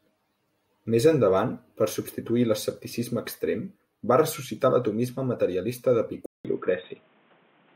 Més endavant, per substituir l'escepticisme extrem, va ressuscitar l'atomisme materialista d'Epicur i Lucreci.